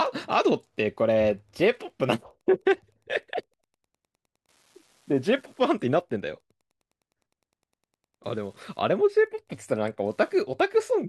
あ、アドってこれ、j ポップなの。で、j ポップアンティになってんだよ。あ、でも、あれも J-POP って言ったらなんかオタク、オタクソン